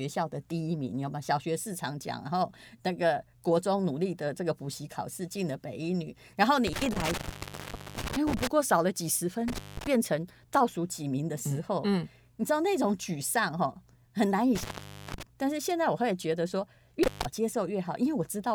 校的第一名，你知道吗？小学市场奖，然后那个国中努力的这个补习考试进了北一女，然后你过少了几十分，变成倒数几名的时候，嗯，你知道那种沮丧哈，很难以但是现在我会觉得说，越接受越好，因为我知道